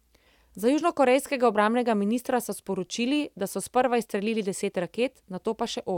Z južnokorejskega obrambnega ministrstva so sporočili, da so sprva izstrelili deset raket, nato pa še